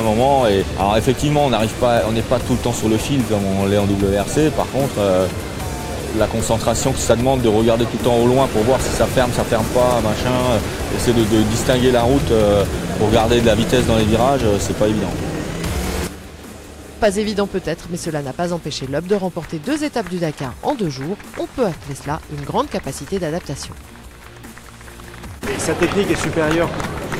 un moment. Et... Alors effectivement, on n'arrive pas, on n'est pas tout le temps sur le fil comme on l'est en WRC. Par contre, euh, la concentration que ça demande de regarder tout le temps au loin pour voir si ça ferme, ça ferme pas, machin, euh, essayer de, distinguer la route pour garder de la vitesse dans les virages, c'est pas évident. Pas évident peut-être, mais cela n'a pas empêché Lob de remporter deux étapes du Dakar en deux jours. On peut appeler cela une grande capacité d'adaptation. Sa technique est supérieure